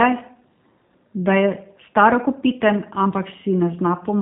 da je starokopiten, ampak si ne zna